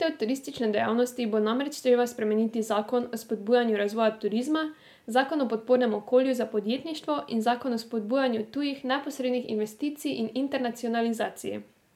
turistične dejavnosti bo namreč treba spremeniti zakon o spodbujanju razvoja turizma, zakon o podpornem okolju za podjetništvo in zakon o spodbujanju tujih neposrednih investicij in internacionalizaciji.